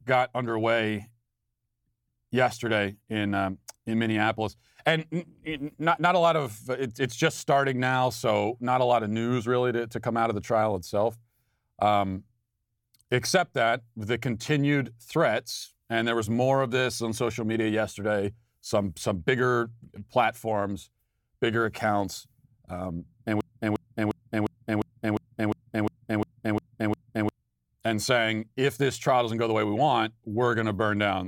got underway yesterday in um, in Minneapolis, and not not a lot of it, it's just starting now, so not a lot of news really to, to come out of the trial itself, um, except that the continued threats, and there was more of this on social media yesterday. Some some bigger platforms, bigger accounts, um, and and saying, if this trial doesn't go the way we want, we're going to burn down